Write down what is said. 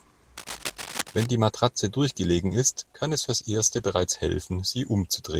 Wenn die Matratze durchgelegen ist, kann es fürs Erste bereits helfen, sie umzudrehen.